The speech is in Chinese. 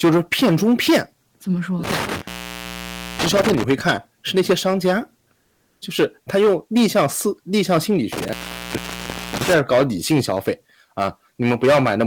就是骗中骗。怎么说？会看是那些商家，就是他用逆向思逆向心理儿搞理性消费啊，你们不要买那